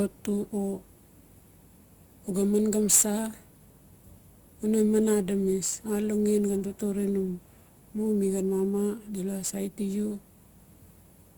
lotu o gaman gomsa una man adanamis alongen ngan totore num mo mi num mama delu asaiti.